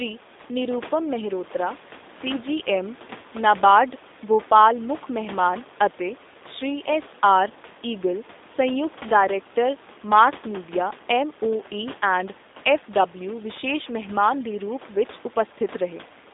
ਸ਼੍ਰੀ Nirupam Mehrotra, C G M, NABARD Bhopal ਮੁੱਖ ਮਹਿਮਾਨ ਅਤੇ ਸ਼੍ਰੀ ਐੱਸ ਆਰ ਇਗਲ, ਸੰਯੂਕਤ director mass media, M O A and F W ਵਿਸ਼ੇਸ਼ ਮਹਿਮਾਨ ਦੇ ਰੂਪ ਵਿੱਚ ਉਪਸਥਿਤ ਰਹੇ।